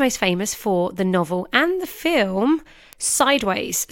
most famous for the novel and the film Sideways. So,